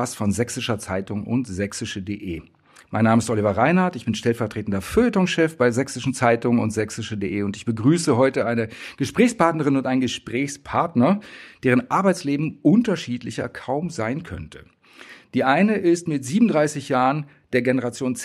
von Sächsischer Zeitung und sächsische.de. Mein Name ist Oliver Reinhardt, ich bin stellvertretender Feuilletonchef bei Sächsischen Zeitung und sächsische.de und ich begrüße heute eine Gesprächspartnerin und einen Gesprächspartner, deren Arbeitsleben unterschiedlicher kaum sein könnte. Die eine ist mit 37 Jahren der Generation